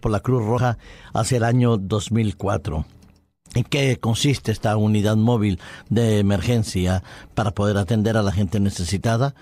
por la Cruz Roja hacia el año 2004. ¿En qué consiste esta unidad móvil de emergencia para poder atender a la gente necesitada?